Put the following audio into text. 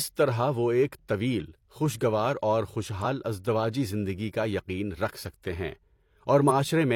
اس طرح وہ ایک طویل، خوشگوار اور خوشحال ازدواجی زندگی کا یقین رکھ سکتے ہیں اور معاشرے